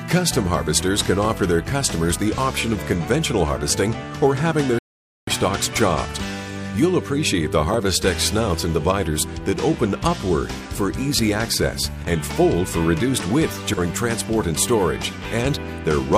Custom harvesters can offer their customers the option of conventional harvesting or having their stalks chopped. You'll appreciate the Harvestec's snouts and dividers that open upward for easy access and fold for reduced width during transport and storage, and their